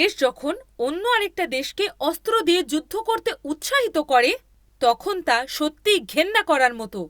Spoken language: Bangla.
দেশ যখন অন্য আরেকটা দেশকে অস্ত্র দিয়ে যুদ্ধ করতে উৎসাহিত করে, তখন তা সত্যিই ঘেন্না করার মতো।